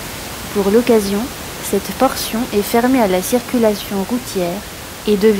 Pour l'occasion, cette portion est fermée à la circulation routière et